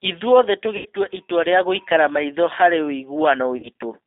Ithuothe tũgĩtua itwa rĩa gũikara maitho harĩ ũiguano witũ.